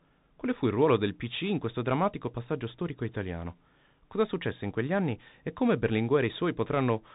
Quale fu il ruolo del PC in questo drammatico passaggio storico italiano? Cosa successe in quegli anni e come Berlinguer e i suoi potranno